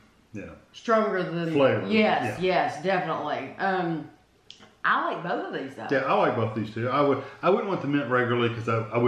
Yeah. Stronger than flavor. Yes, yeah. yes, definitely. Um, I like both of these though. Yeah, I like both these two. I would I wouldn't want the mint regularly because I, I